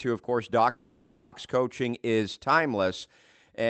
Of course, Doc's coaching is timeless,